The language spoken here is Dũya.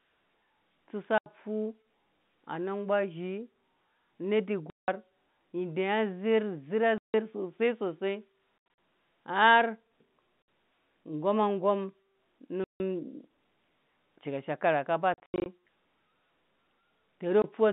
tsusa afu anagbazhi nerhgwar idɛɛ zerh zerha zherh sosei sosei har gɔmagɔm num cika shekara ka ba tsi tɛrhu ufu